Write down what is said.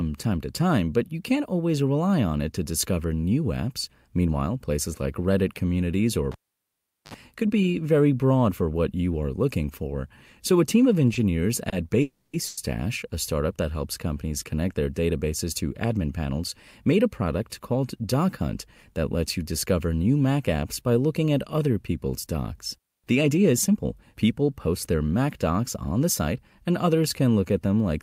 time to time, but you can't always rely on it to discover new apps. Meanwhile, places like Reddit communities or could be very broad for what you are looking for. So, a team of engineers at BaseDash, a startup that helps companies connect their databases to admin panels, made a product called Dockhunt that lets you discover new Mac apps by looking at other people's docks. The idea is simple. People post their Mac docks on the site, and others can look at them like